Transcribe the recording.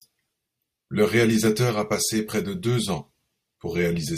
Le réalisateur a passé près de deux ans pour réaliser